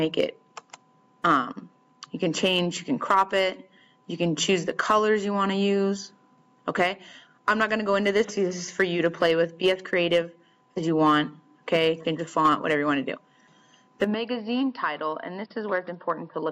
make it, um, you can change, you can crop it. You can choose the colors you want to use. Okay, I'm not going to go into this. This is for you to play with. Be as creative as you want. Okay, change the font, whatever you want to do. The magazine title, and this is where it's important to look